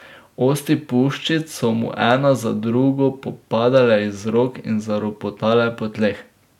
Osti puščic so mu ena za drugo popadale iz rok in zaropotale po tleh.